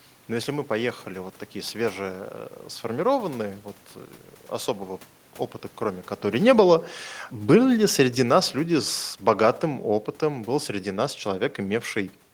Но если мы поехали вот такие свежие, э, сформированные, вот э, особого опыта, кроме которой не было. Были ли среди нас люди с богатым опытом? Был среди нас человек, имевший